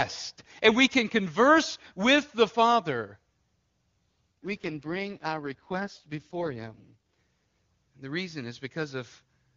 And we can converse with the Father we can bring our request before Him. The reason is because of